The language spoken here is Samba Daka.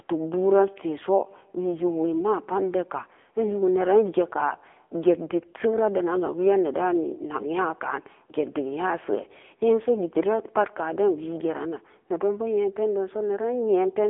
tok buran teso we juki we mapat be kan e juki we mapat be kan e juki neran jekan jet det seu'u re ben nan ga we yene. ka ne dai nak yarekan jet det yna sau'u re we yiso we dena deran pat ka den we a deran nedum ma nya pendonso neran nya